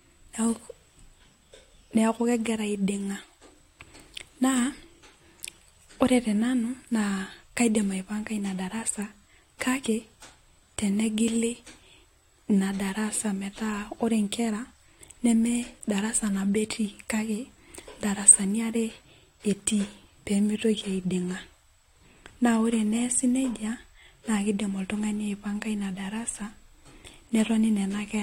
neaku egira aidinga naaore tenanu kaidim aipanga inadarasa kake tenegili inadarasa metaa ore nkera medarasa nabo etii kake ndarasani are etii pimitoki aidinga na orepias nejia nakidim oltungani aipanga ina darasa netoni nona